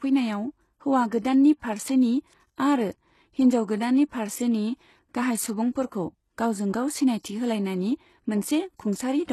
सौफैनायाव, हौवा गोदाननि फारसेनि आरो हिनजाव गोदाननि फारसेनि गाहाय सुबुंफोरखौ गावजों गाव सिनायथि होलायनायनि मोनसे खुंसारि